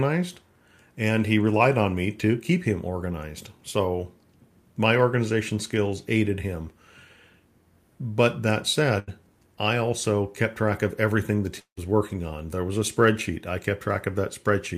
organized, and he relied on me to keep him organized. So my organization skills aided him. But that said, I also kept track of everything the team was working on. There was a spreadsheet. I kept track of that spreadsheet.